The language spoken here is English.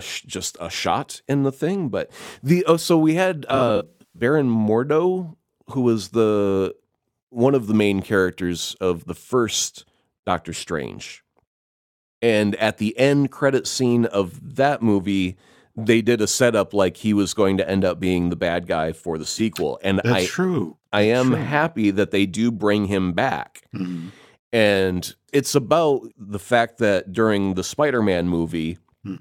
sh- just a shot in the thing. But the oh, so we had uh, was it Baron Mordo who was the one of the main characters of the first Doctor Strange. And at the end credit scene of that movie, they did a setup like he was going to end up being the bad guy for the sequel. And That's I true. I am true. happy that they do bring him back. Mm-hmm. And it's about the fact that during the Spider-Man movie, mm-hmm.